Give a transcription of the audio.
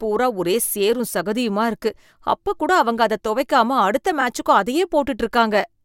பூரா ஒரே சேரும் சகதியுமா இருக்கு, அப்பக் கூட அவங்க அதத் தொவைக்காம அடுத்த மேட்சுக்கும் அதயே போட்டுட்டு இருக்காங்க.